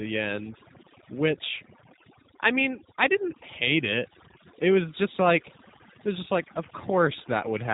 the end, which I mean, I didn't hate it. It was just like it was just like of course that would